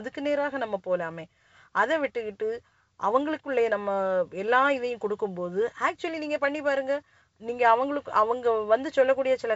அதுக்கு நேராக நம்ம போகலாமே அதை விட்டுக்கிட்டு அவங்களுக்குள்ளே நம்ம எல்லா இதையும் கொடுக்கும்போது ஆக்சுவலி நீங்கள் பண்ணி பாருங்கள் நீங்கள் அவங்களுக்கு அவங்க வந்து சொல்லக்கூடிய சில